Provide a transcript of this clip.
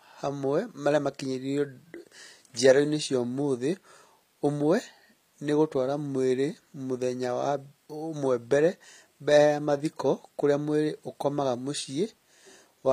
hamwe marĩa makinyĩirio njiarwa cia ũmũthĩ, ũmwe nĩ gũtũara mwĩrĩ mũthenya ũmwe mbere ya mathiko, kũríĩ mwĩrĩ ũkomaga mũciĩ, wa